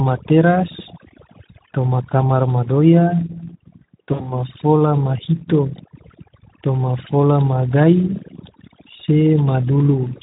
ma teras, toma kamar ma doya, toma fola hito, toma fola ma gai, se ma dulu.